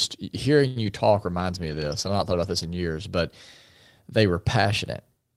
hearing you talk reminds me of this. I've not thought about this in years, but they were passionate.